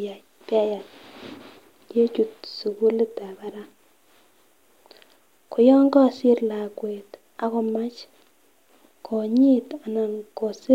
iyai beyai yechut sukulitab barak koyon kosir lakwet ak komach kinyit kosir